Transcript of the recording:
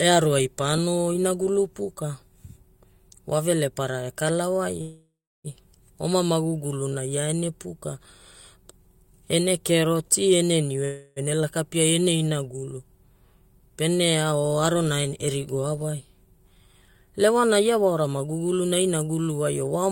earo ai paono inagulu puka, wa velepara ekalawai, oma maguguluna ia ene puka. Ene kero, ti ene niu, ene laka piai ene inugulu pene ao arona erigoa wai. Lewana ia waora maguguluna einaguluwai o waoma